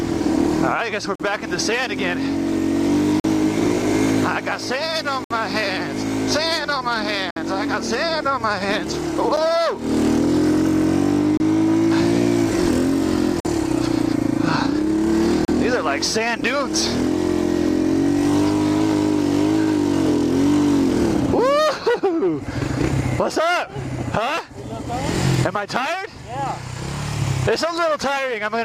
All right, I guess we're back in the sand again. I got sand on my hands. Sand on my hands. I got sand on my hands. Whoa. These are like sand dunes. What's up? Huh? Am I tired? Yeah. It's a little tiring, I'm gonna